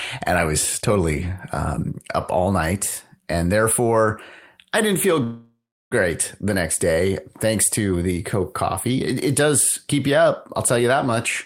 and I was totally um, up all night. And therefore, I didn't feel great the next day thanks to the Coke coffee. It, it, does keep you up, I'll tell you that much.